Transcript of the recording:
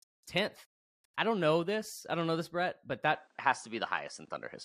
tenth. I don't know this. I don't know this, Brett, but that has to be the highest in Thunder history.